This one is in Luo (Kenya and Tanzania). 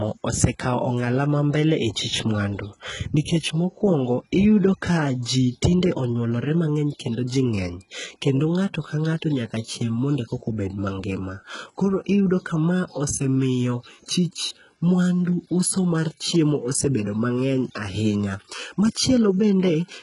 osekawo ong'ala ma mbele e chich mwandu. Nikech mokwongo iyudo ka ji tinde onyuolore mang'eny kendo ji ng'eny kendo ng'ato ka ng'ato nyaka chiem mondo ekokobed mangima. Koro iyudo ka ma osemiyo chich mwandu uso mar chiemo osebedo mang'eny ahinya,. Machielo bende